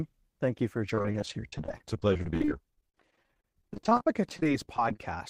thank you for joining us here today. It's a pleasure to be here. The topic of today's podcast